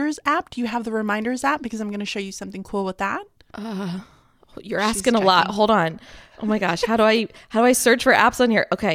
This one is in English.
app. Do you have the reminders app? Because I'm going to show you something cool with that. Uh you're asking a lot. Hold on. Oh my gosh, how do I how do I search for apps on here? Okay.